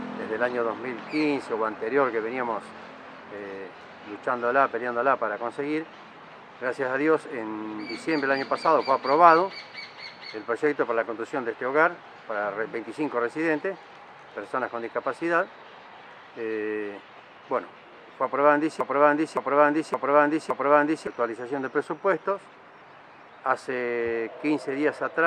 desde el año 2015 o anterior que veníamos eh, luchándola, peleándola para conseguir, gracias a Dios en diciembre del año pasado fue aprobado el proyecto para la construcción de este hogar para 25 residentes, personas con discapacidad. bueno, fue aprobado en diciembre, actualización de presupuestos, Hace 15 días atrás,